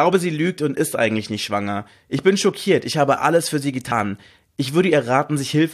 glaube, sie lügt und ist eigentlich nicht schwanger. Ich bin schockiert. Ich habe alles für sie getan. Ich würde ihr raten, sich Hilfe